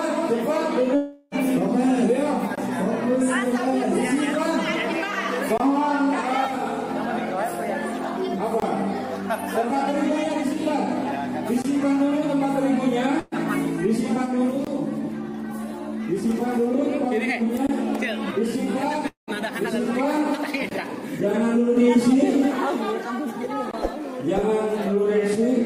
tempat teribunya disimpan disimpan dulu tempat ribunya disimpan dulu disimpan dulu tempat eh, teribunya disimpan disimpan jangan dulu diisi jangan dulu diisi